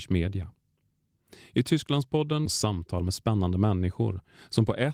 Media. I Tysklandspodden samtal med spännande människor som på